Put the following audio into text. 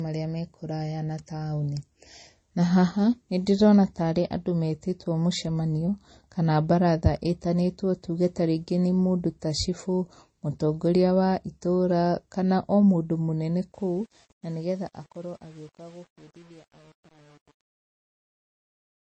marĩa me kũraya na taũni, na haha, nĩ ndĩrona tarĩ andũ metĩtwo mũcemanio, kana mbaratha ĩtanĩtwo tuge ta rĩngĩ nĩ mũndũ ta cibũ, mũtongoria wa itũũra, kana o mũndũ mũnene kũu, na nĩgetha akorwo agĩũka gũbundithia andũ maũndũ matiganĩte. Nĩ